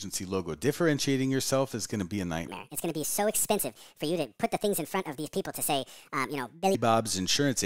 agency logo, differentiating yourself is going to be a nightmare. It's going to be so expensive for you to put the things in front of these people to say, um, you know, Billy Bob's insurance